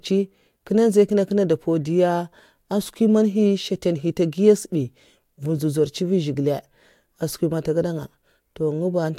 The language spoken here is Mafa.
lokachi akinne nze kinne n kinne dwo mpau diya skwi man nhi shatanhyi ntegiya sa bi vini dzodzur ncived zhigilè'a skwi man nte gadan nga to ngu ba nta